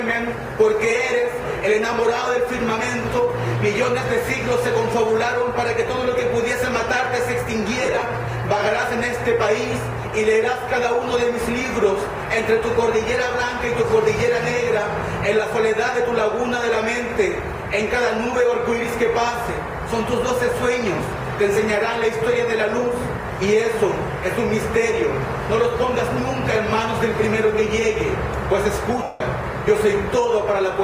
semen, porque eres el enamorado del firmamento. Millones de siglos se confabularon para que todo lo que pudiese matarte se extinguiera vagarás en este país y leerás cada uno de mis libros entre tu cordillera blanca y tu cordillera negra, en la soledad de tu laguna de la mente, en cada nube orcuiris que pase. Son tus doce sueños, te enseñarán la historia de la luz y eso es un misterio. No los pongas nunca en manos del primero que llegue, pues escucha, yo soy todo para la